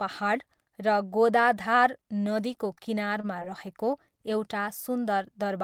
पाहाड र गोदाधार नदीको किनारमा रहेको एउटा सुन्दर